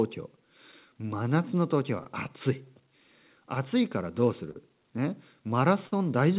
京真夏の東京は暑い暑いからどうする、ね、マラソン大